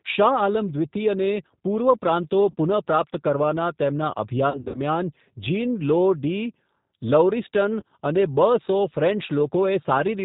શાહ આલમ દ્વિતીયને, પૂર્વીય પ્રાંતો પુનઃપ્રાપ્ત કરવાના તેમના અભિયાન દરમિયાન જીન લો ડી લૌરીસ્ટન અને બ સો ફ્રેન્ચ લોકોએ સારી